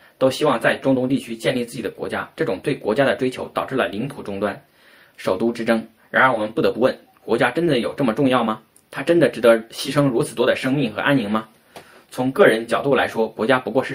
都希望在中东地区建立自己的国家。这种对国家的追求导致了领土争端、首都之争。然而，我们不得不问：国家真的有这么重要吗？它真的值得牺牲如此多的生命和安宁吗？从个人角度来说，国家不过是